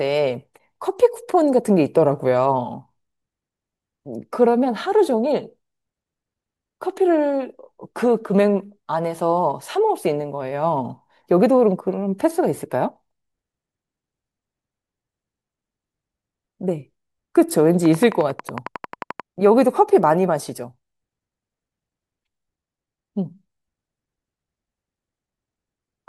커피 쿠폰 같은 게 있더라고요. 그러면 하루 종일 커피를 그 금액 안에서 사 먹을 수 있는 거예요. 여기도 그럼 그런 패스가 있을까요? 네. 그쵸. 왠지 있을 것 같죠. 여기도 커피 많이 마시죠. 응.